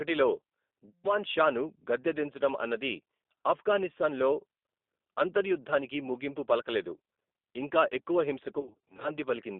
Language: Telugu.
ఒకటిలో షాను గద్దె దించడం అన్నది ఆఫ్ఘనిస్తాన్లో అంతర్యుద్ధానికి ముగింపు పలకలేదు, ఇంకా ఎక్కువ హింసకు నాంది పలికింది.